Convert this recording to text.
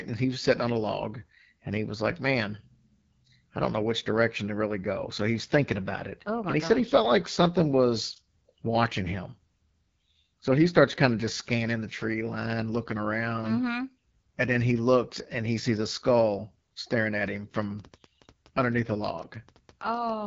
And he was sitting on a log and he was like, man, I don't know which direction to really go. So he was thinking about it. Oh, my and he gosh. said he felt like something was watching him. So he starts kind of just scanning the tree line, looking around. Mm-hmm. And then he looks and he sees a skull staring at him from underneath a log. Oh.